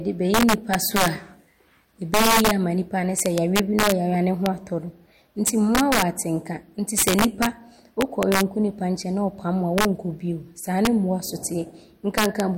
bɛde bɛyɛ nnipa so a, ɔbɛyɛ yie ama nnipa no sɛ yareɛ bi ne ɔyare a, ne ho aatɔ no nti mmoa wɔ atenka sɛ nnipa wokɔ wo yɔnko nnipa nkyɛn ne ɔpam wo a, wɔnkɔ bio. Saa ne mmoa so teɛ nkanka aboa